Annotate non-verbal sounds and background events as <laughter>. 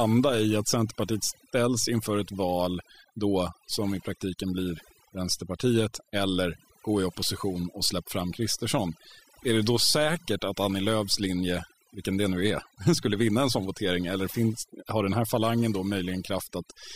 landa i att Centerpartiet ställs inför ett val då som i praktiken blir Vänsterpartiet eller gå i opposition och släpp fram Kristersson. Är det då säkert att Annie Lööfs linje, vilken det nu är, <laughs> skulle vinna en sån votering? Eller finns, har den här falangen då möjligen kraft att